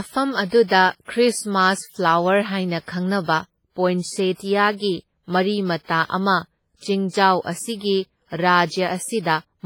ꯃꯐꯝ ꯑꯗꯨꯗ Christmas flower ꯍꯥꯏꯅ ꯈꯪꯅꯕ ꯄꯣꯏꯟꯁꯦꯇꯤꯌꯥꯒꯤ ꯃꯔꯤ ꯃꯇꯥ ꯑꯃ ꯆꯤꯡꯖꯥꯎ ꯑꯁꯤꯒꯤ ꯔꯥꯖ꯭ꯌ ꯑꯁꯤꯗ